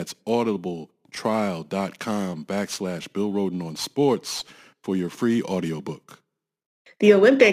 that's audibletrial.com backslash Bill Rhoden on sports for your free audiobook. The Olympics